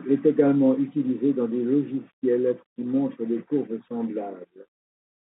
est également utilisé dans des logiciels qui montrent des courbes semblables.